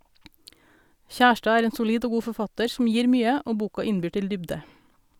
Kjærstad er en solid og god forfatter som gir mye, og boka innbyr til dybde.